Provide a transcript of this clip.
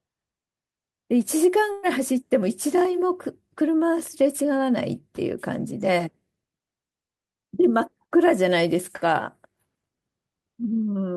で、1時間ぐらい走っても1台もく車すれ違わないっていう感じで、で、真っ暗じゃないですか。う